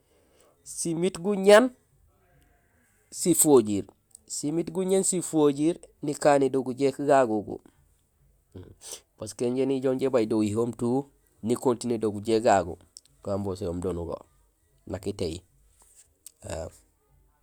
simiit guñéén sifojiir, simiit guñéén sifojiir nikané do gujéék gagu ugu. Parce que injé nijoow ja ibay do uhitoom tout, ni continé do gujéék gagu, gu amboséhoom do nugo nak itéy